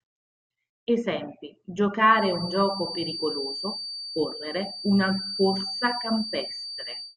Esempi:"Giocare un gioco pericoloso", "Correre una corsa campestre".